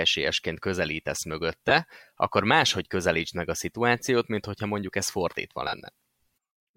esélyesként közelítesz mögötte, akkor máshogy közelítsd meg a szituációt, mint hogyha mondjuk ez fordítva lenne.